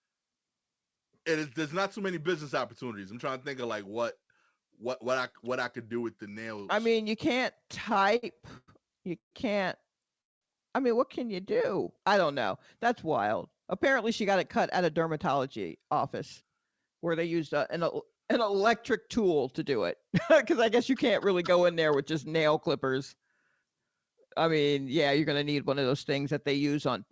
it is, there's not too many business opportunities. I'm trying to think of like what what what I what I could do with the nails. I mean, you can't type. You can't. I mean, what can you do? I don't know. That's wild. Apparently, she got it cut at a dermatology office where they used a, uh, an an electric tool to do it because I guess you can't really go in there with just nail clippers. I mean, yeah, you're going to need one of those things that they use on